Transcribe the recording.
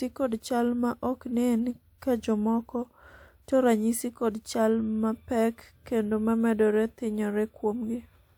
kod chal ma ok nen ka jomoko to ranyisi kod chal ma pek kendo mamedore thironye kuomgi